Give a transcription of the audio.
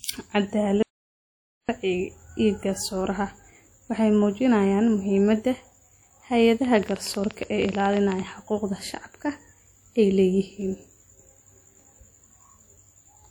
caadalada sharci iyo garsoorha, waxay muujinayan muhiimada hayadaha garsoorka ee illalinayo xaquqda shacabka ey leyihiin